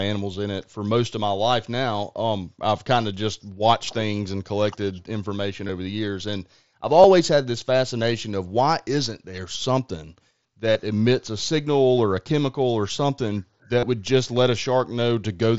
animals in it for most of my life now. Um, I've kind of just watched things and collected information over the years, and I've always had this fascination of why isn't there something that emits a signal or a chemical or something that would just let a shark know to go